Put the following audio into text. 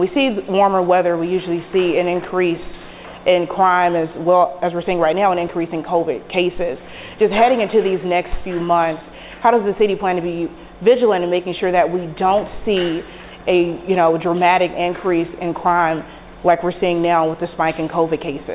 we see warmer weather, we usually see an increase in crime as well as we're seeing right now increase increasing COVID cases. Just heading into these next few months, how does the city plan to be vigilant in making sure that we don't see a you know dramatic increase in crime like we're seeing now with the spike in COVID cases?